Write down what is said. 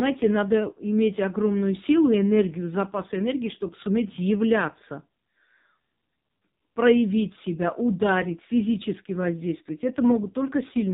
надо иметь огромную силу и энергию, запас энергии, чтобы суметь являться, проявить себя, ударить, физически воздействовать. Это могут только сильные,